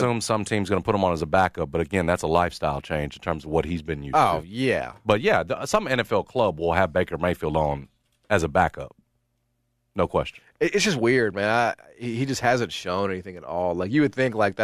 assume some team's going to put him on as a backup, but again, that's a lifestyle change in terms of what he's been used. Oh, to. yeah, but yeah, the, some NFL club will have Baker Mayfield on as a backup, no question. It's just weird, man. I, he just hasn't shown anything at all. Like you would think, like that